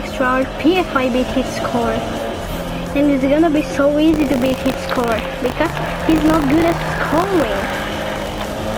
extra RP if I beat his score. And it's gonna be so easy to beat his score, because he's not good at scoring.